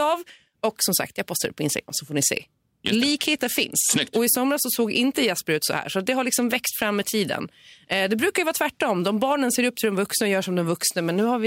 av. Och som sagt, jag postar det på Instagram så får ni se. Likheter finns. Snyggt. Och I somras så såg inte Jesper ut så här. Så Det har liksom växt fram med tiden. Eh, det brukar ju vara tvärtom. De barnen ser upp till de vuxna och gör som de vuxna. Men nu har